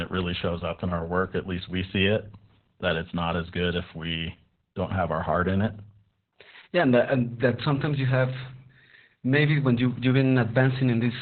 it really shows up in our work. At least we see it that it's not as good if we don't have our heart in it. Yeah, and that, and that sometimes you have maybe when you, you've been advancing in this,